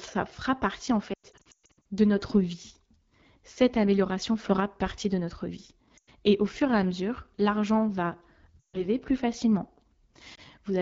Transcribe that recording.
ça fera partie en fait de notre vie. Cette amélioration fera partie de notre vie. Et au fur et à mesure, l'argent va arriver plus facilement. Vous